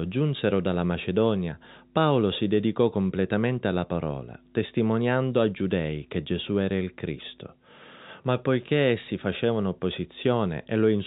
giunsero dalla Macedonia, Paolo si dedicò completamente alla parola, testimoniando a giudei che Gesù era il Cristo. Ma poiché essi facevano opposizione e lo